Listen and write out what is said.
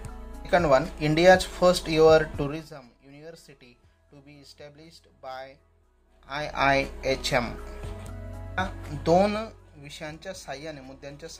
Second one, India's first year tourism university to be established by IIHM. दोन विषयांच्या साह्याने मुद्द्यांच्या